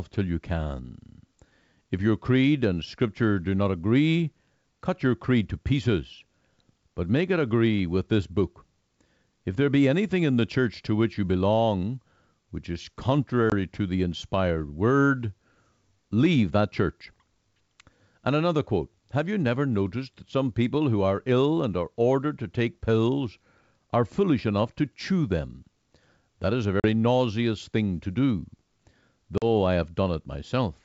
till you can. If your creed and scripture do not agree, cut your creed to pieces, but make it agree with this book. If there be anything in the church to which you belong, which is contrary to the inspired word, leave that church. And another quote Have you never noticed that some people who are ill and are ordered to take pills are foolish enough to chew them? That is a very nauseous thing to do though I have done it myself.